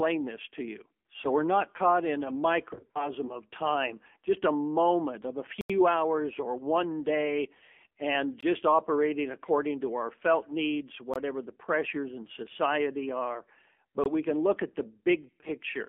this to you. So we're not caught in a microcosm of time, just a moment of a few hours or one day, and just operating according to our felt needs, whatever the pressures in society are but we can look at the big picture